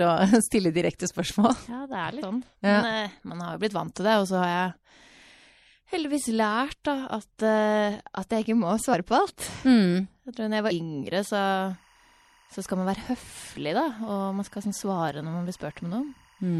å stille direkte spørsmål. Ja, det er sånn. Ja. Men eh, man har jo blitt vant til det, og så har jeg heldigvis lært da, at, uh, at, jeg ikke må svare på alt. Mm. Jeg tror når jeg yngre, så, så, skal man være høflig, da. Og man skal sånn, svare når man blir spurt om noe. Mm.